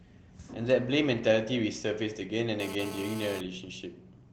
and that blame mentality resurfaced again and again during their relationship